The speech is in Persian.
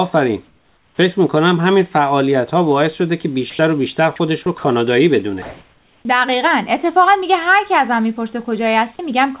آفرین فکر میکنم همین فعالیت ها باعث شده که بیشتر و بیشتر خودش رو کانادایی بدونه دقیقا اتفاقا میگه هر کی ازم میپرسه کجایی هستی میگم